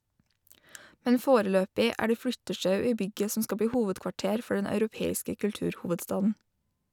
Men foreløpig er det flyttesjau i bygget som skal bli hovedkvarter for den europeiske kulturhovedstaden.